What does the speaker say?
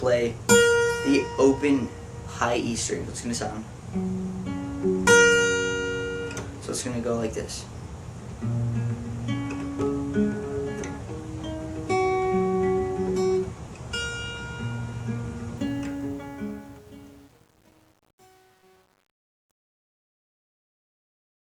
play the open high E string. What's going to sound. So it's going to go like this. So you're going to